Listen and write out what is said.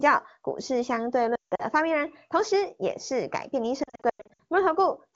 教股市相对论的发明人，同时也是改变一生的贵人——摩头股、